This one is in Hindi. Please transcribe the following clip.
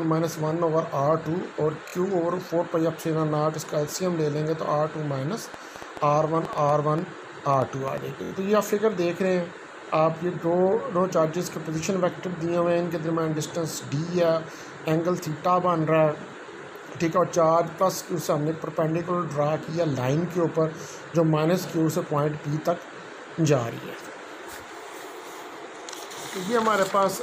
minus one over R two और Q over four pi epsilon naught इसका एल्सीयम ले लेंगे तो R two minus R one R one R two आ जाएगी तो ये आप फिगर देख रहे हैं आप ये दो दो चार्जेस के पोजीशन वेक्टर दिए हुए हैं इनके दरमियान डिस्टेंस डी है एंगल थीटा बन रहा है ठीक है और चार्ज प्लस क्यू से हमने परपेंडिकुलर ड्रा किया लाइन के ऊपर जो माइनस क्यू से पॉइंट पी तक जा रही है तो ये हमारे पास